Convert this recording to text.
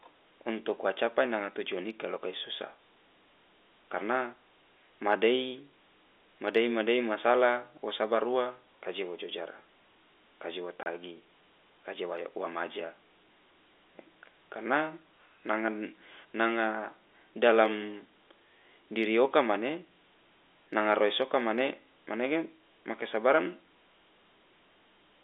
untuk wa capai nanga tujuan ika loka i susah, karena madei madei madei ma salah wo sabar ua ka je wo jojara, ka je wo tagi, ka je wa yo wa maja, karena nangan nanga dalam diri oka mane nanga roese oka mane manege ma kesabaran